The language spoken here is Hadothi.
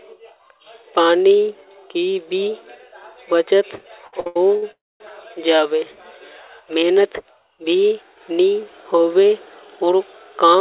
पानी की भी बचत हो जावे। मेहनत भी नि होवे। और काम